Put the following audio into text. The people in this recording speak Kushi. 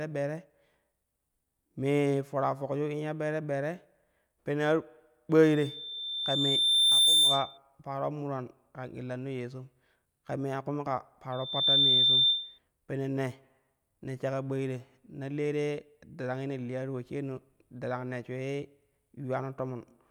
ɓere mee fera fokjun ya ɓere ɓere pene ar ɓooi te ka me a kum ka paro muran kau illano yeshom, ka me a kum ka paro pattano yeshon pene na, ne shaka ɓooi te na le te darang ye ne liya ti posjaarino darang neshsho ye yuwano tomon